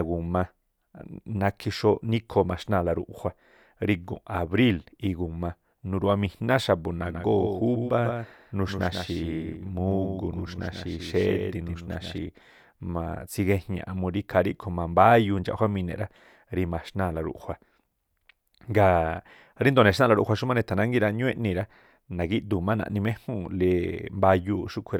nagu̱ma nákhí xóóꞌ níkhoo maxnaa̱la ruꞌjua rí gu̱nꞌ abríl iguma. Nuru̱wamijá xa̱bu̱ nagóo̱ júbá nuxna̱xi̱i̱ mugu̱, nuxna̱xi̱i̱ xedi̱, nuxna̱xi̱i̱ má tsigejña̱ꞌ murí ikhaa ríꞌkhu̱ mambáyuu indxaꞌjuámine̱ꞌ rá rí maxnáa̱la ruꞌjua. Ngaa̱ ríndoo̱ nexnáa̱la ruꞌjua rá, xúmá ne̱tha̱ nángii̱ rá, ñúúꞌ eꞌnii̱ rá, nagíꞌdu̱u̱ má naꞌni méjúu̱nꞌle mbayuu̱ꞌ xúꞌkhui̱